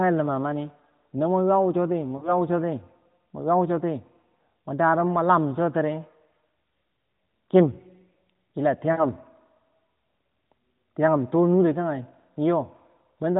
nager limah mani, nomun ywau choti mun ywau choti mu ywau choti no mun darim mwa lam cho tiri, kim yilah tiyagum tiyagum tunure kageh yoh bwen